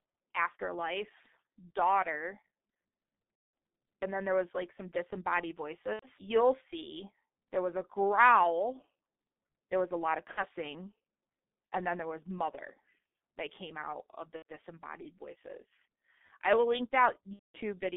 afterlife, daughter, and then there was like some disembodied voices. You'll see there was a growl. There was a lot of cussing. And then there was mother that came out of the disembodied voices. I will link that YouTube